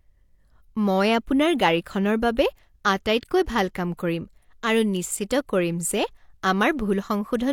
মই আপোনাৰ গাড়ীখনৰ বাবে আটাইতকৈ ভাল কাম কৰিম আৰু নিশ্চিত কৰিম যে আমাৰ ভুল সংশোধন